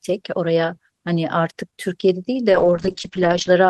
tek. Oraya hani artık Türkiye'de değil de oradaki plajlara